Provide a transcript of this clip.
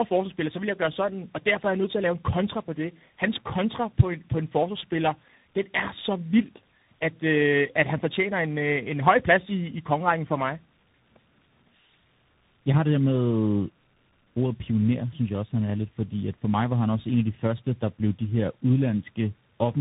forsvarsspiller, så ville jeg gøre sådan, og derfor er jeg nødt til at lave en kontra på det. Hans kontra på en, på en forsvarsspiller, den er så vild, at, øh, at han fortjener en, øh, en høj plads i, i kongerækken for mig. Jeg har det der med ordet pioner, synes jeg også, han er lidt, fordi at for mig var han også en af de første, der blev de her udlandske